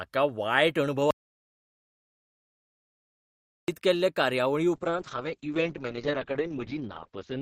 म्हाका वायट अणभव केल्ले कार्यावळी उपरांत हांवें इव्हेंट मॅनेजराकडेन म्हजी नापसंती